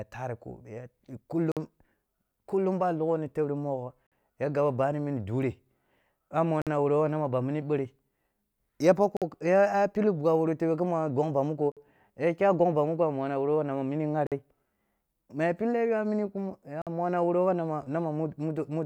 tari ko kullum-kullum ba logho ni tebri mogho, ya gaba mini dure ba mona wuno ba na ma banmini bore yap akh ko, ya pilli bugha wuri ya tebe kima gong ban muko ye kya gong ban muk na mona wuri y aba na ma mini ghare, ma ya pili yua mini kum a mona wuro ba na ma mne mudo-mudo